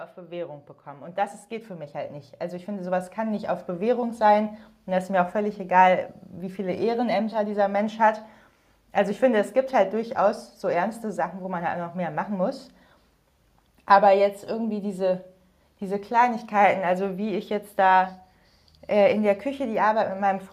auf Bewährung bekommen. Und das geht für mich halt nicht. Also ich finde, sowas kann nicht auf Bewährung sein. Und das ist mir auch völlig egal, wie viele Ehrenämter dieser Mensch hat. Also ich finde, es gibt halt durchaus so ernste Sachen, wo man halt noch mehr machen muss. Aber jetzt irgendwie diese, diese Kleinigkeiten, also wie ich jetzt da äh, in der Küche die Arbeit mit meinem